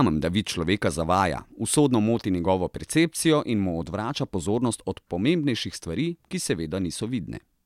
da vid človeka zavaja, usodno moti njegovo percepcijo in mu odvrača pozornost od pomembnejših stvari, ki seveda niso vidne.